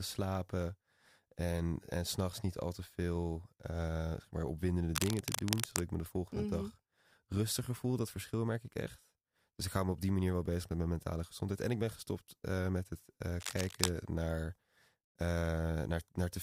slapen. En, en s'nachts niet al te veel uh, zeg maar opwindende dingen te doen. Zodat ik me de volgende mhm. dag rustiger voel. Dat verschil merk ik echt. Dus ik hou me op die manier wel bezig met mijn mentale gezondheid. En ik ben gestopt eh, met het eh, kijken naar, eh, naar, naar te